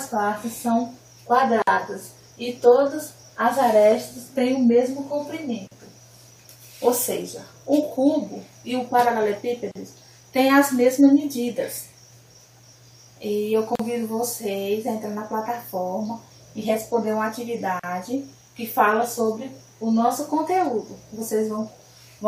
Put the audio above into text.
partes são quadradas e todas as arestas têm o mesmo comprimento. Ou seja, o cubo e o paralelepípedos tem as mesmas medidas. E eu convido vocês a entrar na plataforma e responder uma atividade que fala sobre o nosso conteúdo. Vocês vão,